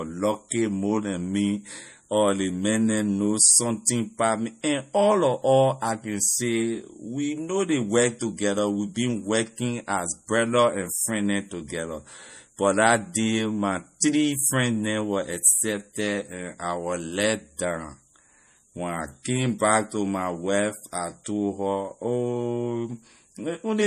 lucky more than me or ley man neh know something pah me and all lor all I can say we know ley work together we been working as brother and friend neh together but la day my three friend neh wor accepted and I wor ley down when I came back to my wife I told her ohh ley only